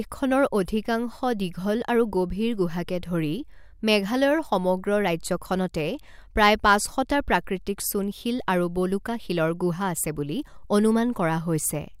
অধিকাংশ দীঘল আৰু গভীৰ গুহাকে ধৰি মেঘালয়ৰ সমগ্ৰ ৰাজ্যখনতে প্ৰায় পাঁচ শটা প্ৰাকৃতিক চূণশিল আৰু বলুকাশিলৰ গুহা আছে বুলি অনুমান কৰা হৈছে।